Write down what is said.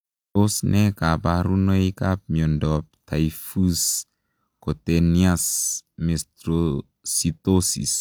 Tos ne kabarunoik ap miondoop taifuse kutenias Mastositosis?